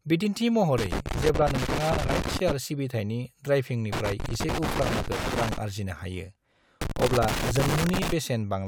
बिदिन्थि महरै, जेब्ला नोंथाङा राइड-शेयार सिबिथाइनि ड्राइभिंनिफ्राय एसे उफ्रा नोगोद रां आर्जिनो हायो, अब्ला जोंमुनि बेसेन